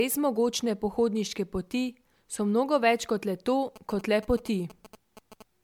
mogočne pohodniške poti so mnogo več kot le to, kot le poti.